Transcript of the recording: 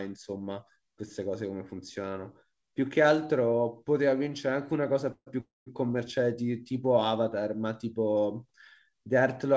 insomma, queste cose come funzionano. Più che altro poteva vincere anche una cosa più commerciale di- tipo Avatar, ma tipo The Art